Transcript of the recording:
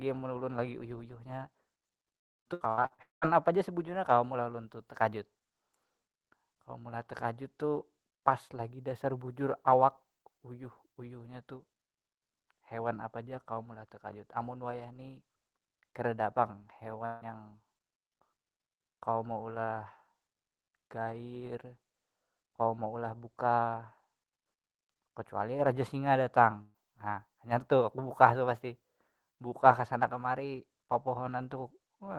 amun ulun lagi uyuh uyuhnya tu kawa hewan apa ja sebujurnya kawa meulah ulun tu takajut kawa meulah takajut tu pas lagi dasar awak uyuh uyuhnya tu hewan apa ja kawa meulah takajut amun wayah ni kadada pang hewan yang kawa meulah gair kawa meulah bukah kecuali raja singa datang hah hanyar tu bukah pasti bukah kesana kemari pepohonan tuh heh